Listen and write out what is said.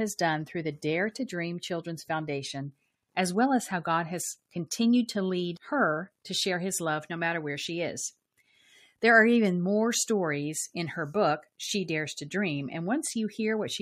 has done through the Dare to Dream Children's Foundation, as well as how God has continued to lead her to share his love no matter where she is. There are even more stories in her book, She Dares to Dream, and once you hear what she